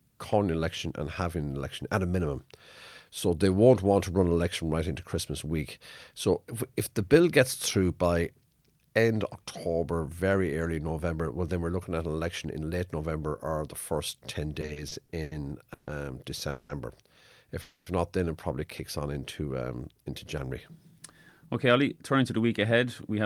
calling an election and having an election at a minimum. So they won't want to run an election right into Christmas week. So if, if the bill gets through by end October, very early November, well, then we're looking at an election in late November or the first 10 days in um, December. If not, then it probably kicks on into, um, into January. Okay, Ollie. turning to the week ahead, we have